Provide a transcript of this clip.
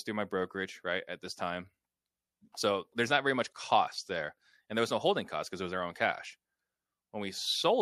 through my brokerage, right? At this time. So there's not very much cost there. And there was no holding cost because it was their own cash. When we sold